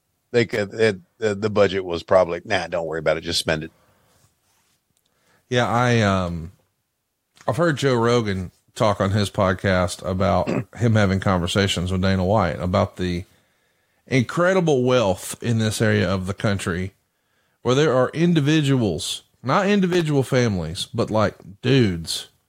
They could. It, the, the budget was probably nah. Don't worry about it. Just spend it." Yeah, I um, I've heard Joe Rogan talk on his podcast about him having conversations with Dana White about the incredible wealth in this area of the country where there are individuals, not individual families, but like dudes